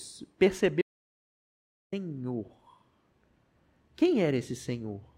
percebeu Senhor. Quem era esse Senhor?